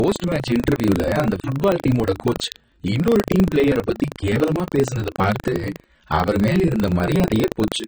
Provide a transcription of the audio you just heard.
Post match இன்டர்வியூல அந்த football டீமோட கோச் இன்னொரு டீம் பிளேயரைப் பத்தி கேவலமா பேசுனதைப் பார்த்து அவரு மேல இருந்த மரியாதையே போச்சு.